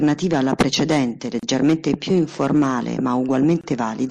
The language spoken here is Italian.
alternativa alla precedente, leggermente più informale, ma ugualmente valida,